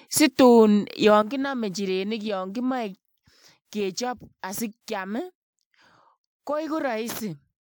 situn yon kinome inchirenik yon kimoe kechop asikiam ii koiku roisi.